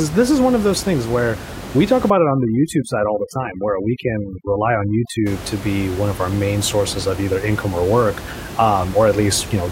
This is one of those things where we talk about it on the YouTube side all the time, where we can rely on YouTube to be one of our main sources of either income or work, um, or at least you know